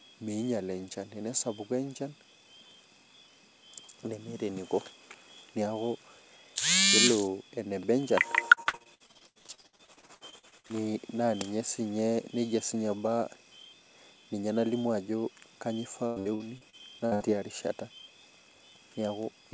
ninyial enchan tene sapuku enchan nemeeta eniko neeku yiolo eneba enchan ninye naifaa pelimu Ajo kainyio euni naa tia rishata neeku